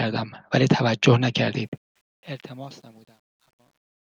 کردم ولی توجه نكرديد التماس نمودم اما اعتنا